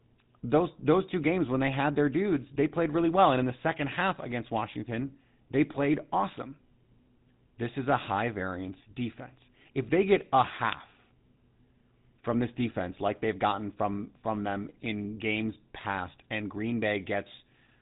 Those those two games when they had their dudes, they played really well. And in the second half against Washington, they played awesome. This is a high variance defense. If they get a half from this defense like they've gotten from from them in games past and Green Bay gets